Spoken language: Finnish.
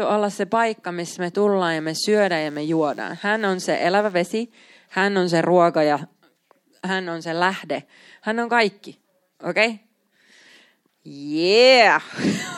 olla se paikka, missä me tullaan ja me syödään ja me juodaan. Hän on se elävä vesi, hän on se ruoka ja hän on se lähde. Hän on kaikki. Okei? Okay? Yeah!